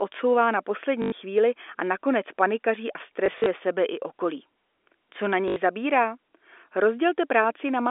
odsouvá na poslední chvíli a nakonec panikaří a stresuje sebe i okolí. Co na něj zabírá? Rozdělte práci na